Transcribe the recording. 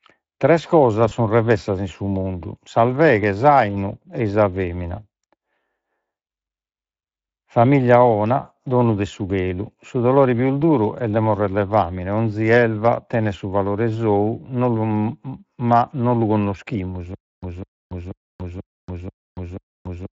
Tres cosas sun revessas in su mundu, s’arveghe, s’ainu ei sa femina. Famiglia 'ona, donu de su chelu, su dolore pius duru est de morrer de famine, ogni elva tenet su valore sou, ma non lu connoschimus.